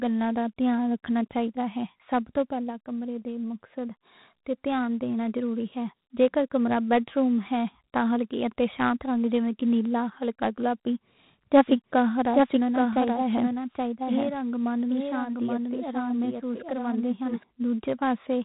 گلّاں دھیان رکھنا چاہیدا ہے۔ سب توں پہلا کمرے دے مقصد تے دھیان دینا ضروری ہے۔ جے کر کمرہ بیڈروم ہے تاں ہلکے اتے شانت رنگ جیوں کہ نیلا، ہلکا گلابی یا فیکا ہرہ چُننا چاہیدا ہے۔ ایہ رنگ من نوں شانتی اتے آرام محسوس کروان دے ہن۔ تُسی واسطے